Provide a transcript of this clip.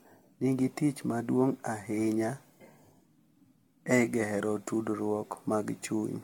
nigi tich maduong' ahinya e gero tudruok mag chuny.